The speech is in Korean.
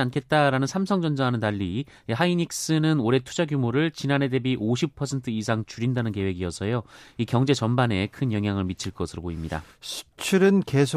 않겠다라는 삼성전자와는 달리 하이닉스는 올해 투자 규모를 지난해 대비 50% 이상 줄인다는 계획이어서요. 이 경제 전반에 큰 영향을 미칠 것으로 보입니다. 수출은